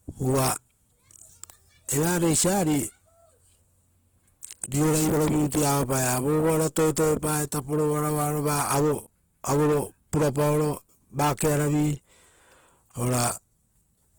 eva resa, ari riro ravaro rutu. Ia avapae, vova ora toetoepae varauaro va avoro, avoro purapaoro uak aravi, ora